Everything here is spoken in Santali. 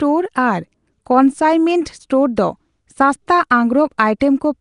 ᱥᱴᱳᱨ ᱟᱨ ᱠᱚᱱᱥᱟᱭᱤᱱᱢᱮᱱᱴ ᱥᱴᱳᱨ ᱫᱚ ᱥᱟᱥᱛᱟ ᱟᱸᱜᱨᱚᱵ ᱟᱭᱴᱮᱢ ᱠᱚ